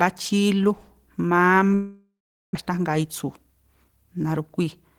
mbá chílú mámbá khaxtájngaa itsu̱u̱, na̱ru̱kuii̱.